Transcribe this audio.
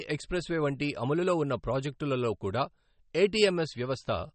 expressway వంటి అమలులో ఉన్న ప్రాజెక్టులలో కూడా ఏటీఎంఎస్ వ్యవస్థ